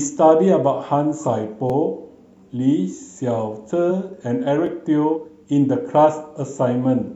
studied about Han Sai Por Lee Seow Ser and Eric Teo in the class assignment